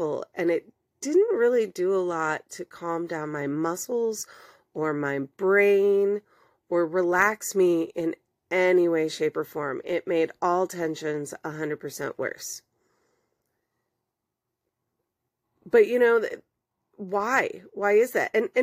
And it didn't really do a lot to calm down my muscles or my brain or relax me in any way, shape, or form. It made all tensions 100% worse. But you know, why? Why is that? And